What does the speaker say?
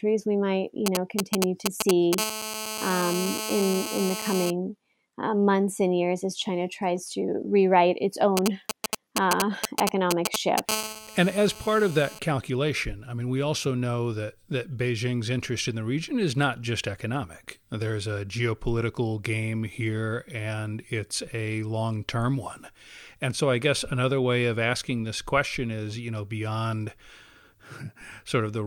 we might you know continue to see um, in in the coming uh, months and years as China tries to rewrite its own uh, economic ship. And as part of that calculation, I mean, we also know that, that Beijing's interest in the region is not just economic. There's a geopolitical game here, and it's a long term one. And so I guess another way of asking this question is, you know, beyond sort of the